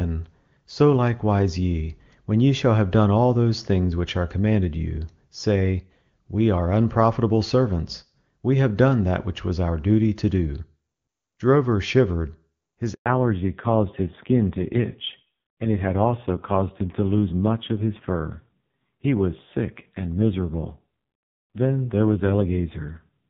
10 So likewise ye, when ye shall have done all those things which are commanded you, say, We are unprofitable servants. We have done that which was our duty to do. Drover shivered. His allergy caused his skin to itch, and it had also caused him to lose much of his fur. He was sick and miserable. Then there was Eliezer